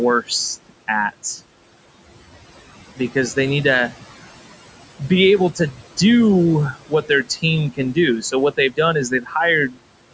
worst at because they need to be able to do what their team can do. So, what they've done is they've hired